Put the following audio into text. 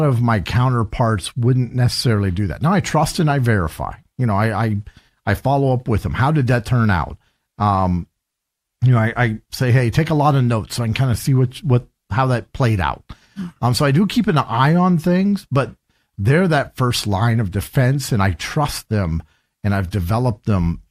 of my counterparts wouldn't necessarily do that. Now I trust and I verify. You know, I I, I follow up with them. How did that turn out? Um, you know, I, I say, hey, take a lot of notes so I can kind of see what what how that played out. Hmm. Um, so I do keep an eye on things, but they're that first line of defense, and I trust them and I've developed them